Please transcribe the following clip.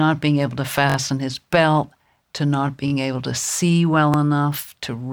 not being able to fasten his belt to not being able to see well enough, to